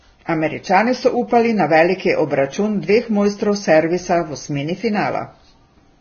Američani so upali veliki obračun dveh mojstrov servisa v osmini finala.